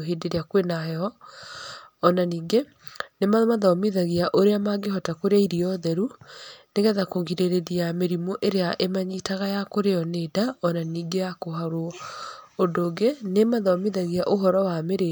hĩndĩ ĩrĩa kwĩna heho. Ona ningĩ, nĩ mamathomithagia ũrĩa mangĩhota kũrĩa irio theru, nĩgetha kũgirĩrĩria mĩrimũ ĩrĩa ĩmanyitaga ya kũrĩo nĩ nda, ona ningĩ ya kũharwo. Ũndũ ũngĩ, nĩ ĩmathomithagia ũhoro wa mĩrĩre,